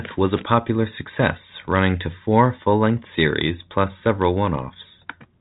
was a popular success, running to four full-length series plus several one-offs.